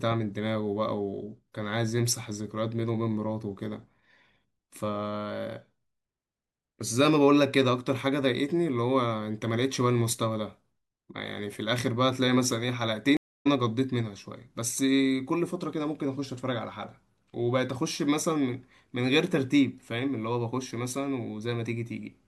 من دماغه بقى وكان عايز يمسح الذكريات بينه وبين مراته وكده ف بس زي ما بقول لك كده اكتر حاجه ضايقتني اللي هو انت ما لقيتش بقى المستوى ده يعني في الاخر بقى تلاقي مثلا ايه حلقتين فانا قضيت منها شويه بس كل فتره كده ممكن اخش اتفرج على حلقه وبقيت اخش مثلا من, من غير ترتيب فاهم اللي هو بخش مثلا وزي ما تيجي تيجي